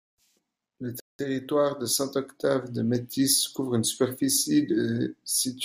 Le territoire de Saint-Octave-de-Métis couvre une superficie de